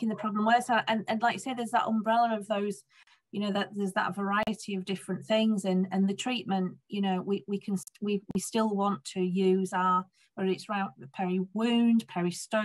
the problem worse. And and like you say, there's that umbrella of those you know that there's that variety of different things and and the treatment you know we we can we, we still want to use our whether it's around the peri wound